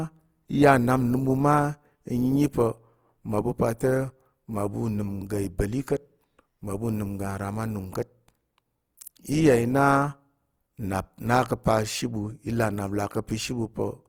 i yà nnap nnəm ɓu ma i nyinyi pa̱ mmaɓu pa te mmaɓu unəm ugi ba̱li ka̱t. Mmaɓu unəm uga nram anung ka̱t, i iya i na nnap na ka̱pal ishi ɓu i là nnap nlà ka̱ pi ishi ɓu pa̱